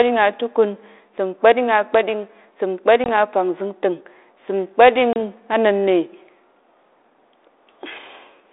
kpa̱ɗing a túkún, səm kpa̱ɗing a kpaɗing, səm kpa̱ɗing a fangzingtəng, səm kpa̱ɗing a nənnə,